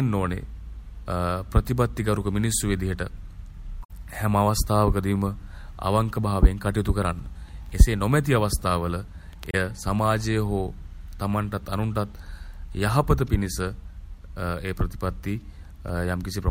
ඕනෙ ප්‍රතිපත්තිගරුක මිනිස්සු විදියට හැම අවස්ථාවකදීම අවංකභාවයෙන් කටයුතු කරන්න. එසේ නොමැති අවස්ථාවල එය සමාජයේ හෝ තමන්ටත් අනුන්ටත් යහපත පිණිස ඒ ප්‍රතිපත්ති යම්කිසි